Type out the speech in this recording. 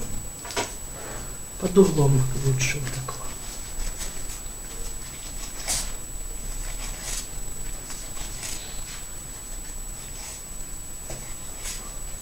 под углом лучше вот так.